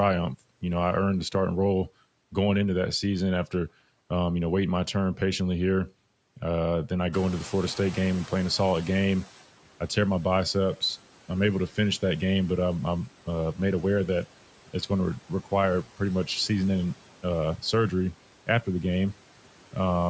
triumph you know i earned the starting role going into that season after um, you know waiting my turn patiently here uh, then i go into the florida state game and playing a solid game I tear my biceps. I'm able to finish that game, but I'm, I'm uh, made aware that it's going to re- require pretty much season-ending uh, surgery after the game. Um,